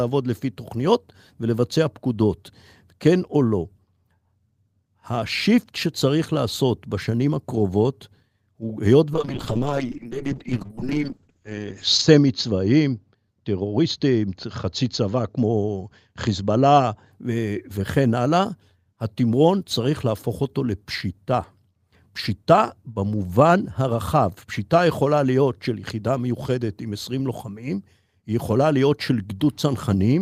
לעבוד לפי תוכניות ולבצע פקודות, כן או לא. השיפט שצריך לעשות בשנים הקרובות, היות והמלחמה היא נגד ארגונים אה, סמי-צבאיים, טרוריסטים, חצי צבא כמו חיזבאללה ו- אה, וכן הלאה, התמרון צריך להפוך אותו לפשיטה. פשיטה במובן הרחב. פשיטה יכולה להיות של יחידה מיוחדת עם 20 לוחמים, היא יכולה להיות של גדוד צנחנים,